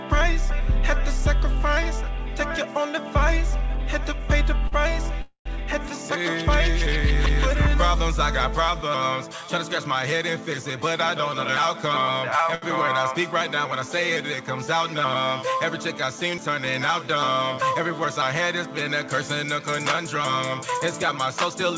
price, had to sacrifice Take your own advice Had to pay the price, had to sacrifice problems, I got problems. Try to scratch my head and fix it, but I don't know the outcome. Every word I speak right now, when I say it, it comes out numb. Every chick I seem turning out dumb. Every verse I had has been a curse and a conundrum. It's got my soul still